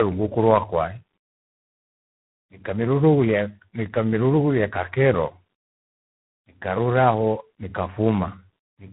ru nguku rowakwai nikamirurughuria- nikamirurughulia kakero nikarura ho nikafuma.